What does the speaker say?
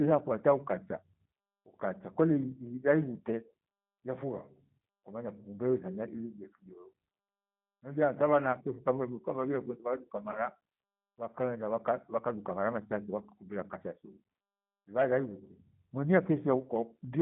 hata kole iraighute yafugha kwa maanya ku ithanya ilighiyo kiho kolea hata vanalie ukavaria vaghuduka mara vakagheada vakaduka mara machache vakakumbucaho yayo iighute, mweni akacha ndie